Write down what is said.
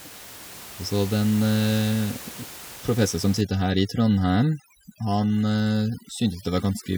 Og så den professor som sitter her i Trondheim, han syntes det var ganske